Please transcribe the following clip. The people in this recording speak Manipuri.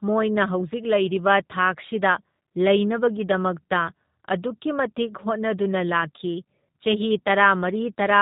ꯃꯣꯏꯅ ꯍꯧꯖꯤꯛ ꯂꯩꯔꯤꯕ ꯊꯥꯛꯁꯤꯗ ꯂꯩꯅꯕꯒꯤꯗꯃꯛꯇ ꯑꯗꯨꯛꯀꯤ ꯃꯇꯤꯛ ꯍꯣꯠꯅꯗꯨꯅ ꯂꯥꯛꯈꯤ, ꯆꯍꯤ ꯇꯔꯥꯃꯔꯤ